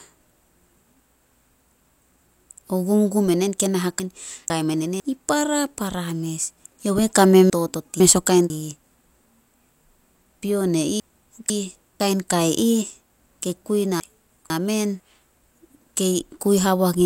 gumgum enen kei na hakai men enen. I para- para mes. Youh enen kame mes o kain totot i ih, pion e ih, kain kai ih, ke kui na men, kei kui haboak